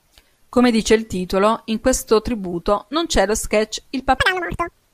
Come dice il titolo, in questo tributo non c'è lo sketch "Il pappagallo morto".